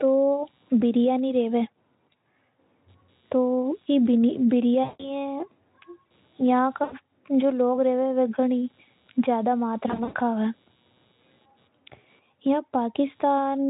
तो बिरयानी कावे। यहां का लोग घणा चाव से बिरयानी कावे। पाकिस्तान